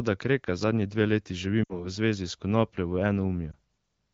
Kreka zadnji dve leti živimo zvezi s konopljo v enoumju.